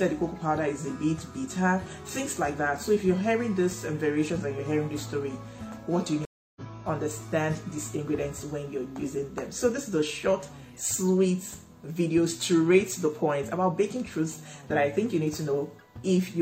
said the cocoa powder is a bit bitter. Things like that. So if you're hearing this and variations and you're hearing this story, what you need understand these ingredients when you're using them. So this is the short, sweet videos to rate the point about baking truths that I think you need to know if